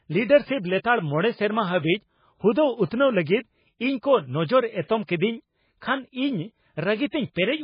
leadership ᱞᱮᱛᱟᱲ ᱕ ᱥᱮᱨᱢᱟ ᱦᱟᱹᱵᱤᱡ ᱦᱩᱫᱟᱹ ᱩᱛᱱᱟᱹᱣ ᱞᱟᱹᱜᱤᱫ ᱤᱧᱠᱚ ᱱᱚᱡᱚᱨ ᱮᱛᱚᱢ ᱠᱮᱫᱤᱧ ᱠᱷᱟᱱ ᱤᱧ ᱨᱟᱹᱜᱤ ᱛᱮᱧ ᱯᱮᱨᱮᱡ